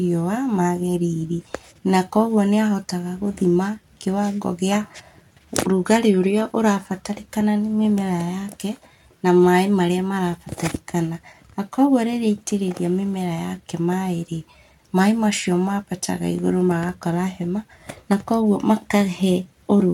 riũa mage riri, na koguo nĩahotaga gũthima kĩwango kĩa ũrugarĩ ũrĩa ũrabatarĩkana nĩ mĩmera yake, na maĩ marĩa marabatarĩkana, na koguo rĩrĩa aitĩrĩria mĩmera yake maĩ rĩ, maĩ macio mambataga igũrũ magakora hema, na koguo matahe